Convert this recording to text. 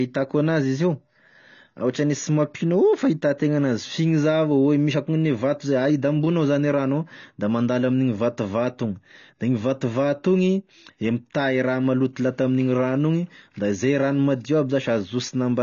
fahitako anazy izy io otrany sy mampino avao e fahitantegna anazy f'igny zà avao e misy akonagne vato zay da ambony ao da mandalo amin'igny vatovato ogny, da igny vatovato ogny e mitaha e raha maloto laha tamin'igny rano ogny da izay e rano madio aby zasy azosony ambany